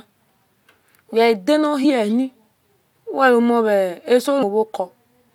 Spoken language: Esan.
wedanahien wuma esoumavoko